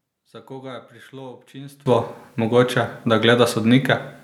Za koga je prišlo občinstvo, mogoče, da gleda sodnike?